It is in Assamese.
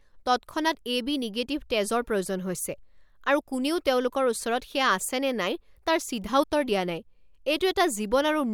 তৎক্ষণাত এবি নিগেটিভ তেজৰ প্ৰয়োজন হৈছে আৰু কোনেও তেওঁলোকৰ ওচৰত সেয়া আছেনে নাই তাৰ চিধা উত্তৰ দিয়া নাই। এইটো এটা জীৱন আৰু